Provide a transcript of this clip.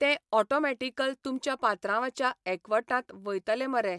तें ऑटोमेटिकल तुमच्या पात्रांवाच्या एकावटांत वयतले मरे